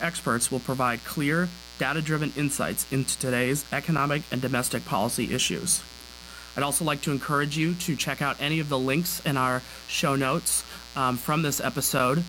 experts will provide clear, data driven insights into today's economic and domestic policy issues. I'd also like to encourage you to check out any of the links in our show notes um, from this episode